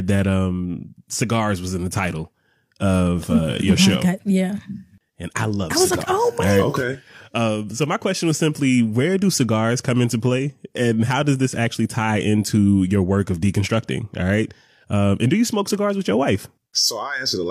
that um cigars was in the title of uh, your show. God, yeah. And I love I was cigars. like, oh my. Right. Okay. Uh, so my question was simply, where do cigars come into play, and how does this actually tie into your work of deconstructing? All right. Um, and do you smoke cigars with your wife? So I answer the